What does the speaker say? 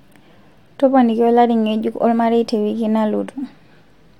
toponiki olari ngejuk o olmarei tewiki nalotu